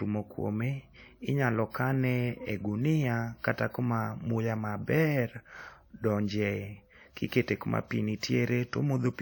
kwome, inyalo kane e gunia kata kuma muya maber donje. Kikete kuma pi nitiere to omodho